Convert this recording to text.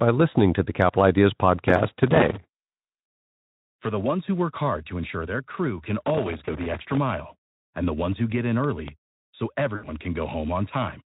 by listening to the Capital Ideas podcast today. For the ones who work hard to ensure their crew can always go the extra mile, and the ones who get in early so everyone can go home on time,